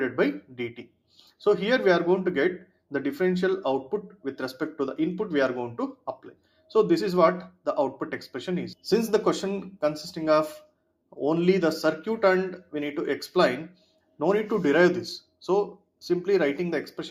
by dt. So here we are going to get the differential output with respect to the input we are going to apply. So this is what the output expression is. Since the question consisting of only the circuit and we need to explain, no need to derive this. So simply writing the expression